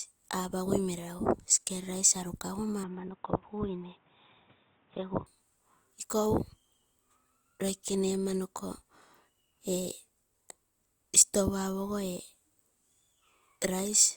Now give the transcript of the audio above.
apagui meraga skel rice arukagu ama amanoko paguine. Egu ikou loikene ama nokoo ee store uogoo rice